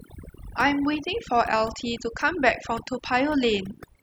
I am waiting for Altie to come back from Toa Payoh Lane